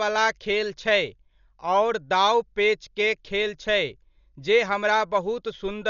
खेल छै, आओर दाँव पैञ्चके खेल छै जे हमरा बहुत सुन्दर